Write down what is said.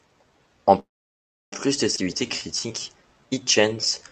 En plus de cette activité critique, Hitchens